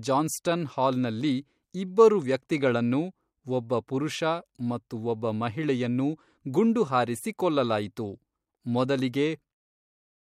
Johnston ಹಾಲ್ನಲ್ಲಿ ಇಬ್ಬರು ವ್ಯಕ್ತಿಗಳನ್ನು, ಒಬ್ಬ ಪುರುಷ ಮತ್ತು ಒಬ್ಬ ಮಹಿಳೆಯನ್ನು ಗುಂಡು ಹಾರಿಸಿ ಕೊಲ್ಲಲಾಯಿತು, ಮೊದಲಿಗೆ ಪೊಲೀಸರು